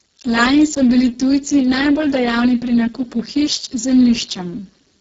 Lani so bili tujci najbolj dejavni pri nakupu hiš z zemljiščem.